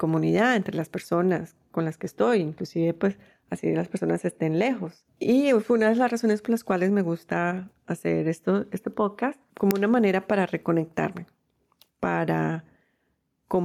comunidad, entre las personas con las que estoy, inclusive pues así las personas estén lejos. Y fue una de las razones por las cuales me gusta hacer esto, este podcast como una manera para reconectarme, para